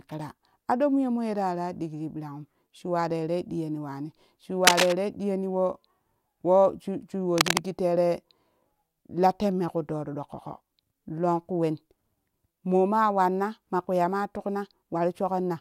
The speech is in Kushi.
ƙira ɗo niyone le waraa ɗikji ɓirongum shi yuwa tere ɗiyeni waani shi tere ɗiyeni wo shi shi yuwoji tere la temme po doo ti ku doƙƙoƙo longku wen mo ma wann ma kpiyam ma tukna wa ti shoƙƙinna